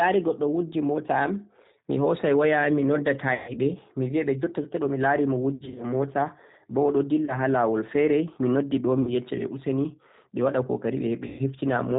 mi laari goɗɗo wujji moota am, mi hoosay waya am mi nodda ta'diɓe mi biya ɓe jotta jotta ɗo mi laari mo wujji yam moota, bo o ɗo dilla ha laawol feere, mi bo mi yecca ɓe useni ɓe waɗa ƙoƙari ɓe hefti na am